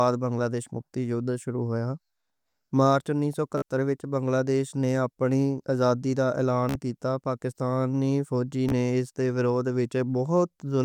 بعد بنگلہ دیش آزادی دی تحریک دی شروعات ہوئی، مارچ انیس سو اکتر وِچ بنگلہ دیش نے اپنی آزادی دا اعلان کیتی۔ وَدّ وِچ بھاری